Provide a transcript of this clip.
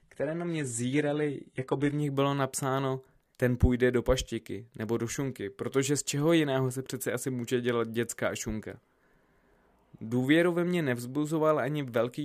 které na mě zírali, jako by v nich bylo napsáno ten půjde do paštiky nebo do šunky, protože z čeho jiného se přece asi může dělat dětská šunka. Důvěru ve mě nevzbuzoval ani velký